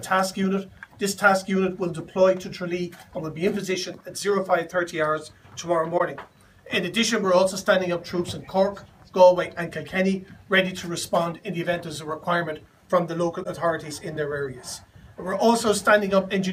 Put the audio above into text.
task unit. This task unit will deploy to Tralee and will be in position at 0530 hours tomorrow morning. In addition, we're also standing up troops in Cork, Galway and Kilkenny ready to respond in the event there's a requirement from the local authorities in their areas. We're also standing up